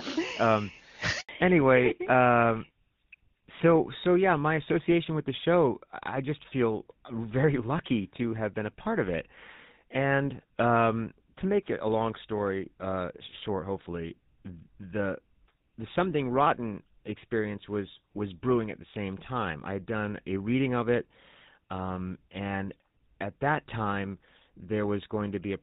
Um, anyway, um, so so yeah, my association with the show, I just feel very lucky to have been a part of it. And um, to make it a long story uh, short, hopefully, the the something rotten experience was was brewing at the same time. I had done a reading of it. Um, and at that time, there was going to be a